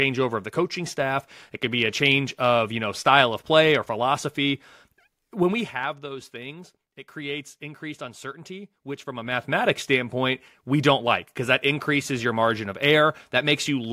changeover of the coaching staff, it could be a change of, you know, style of play or philosophy. When we have those things, it creates increased uncertainty, which from a mathematics standpoint, we don't like because that increases your margin of error. That makes you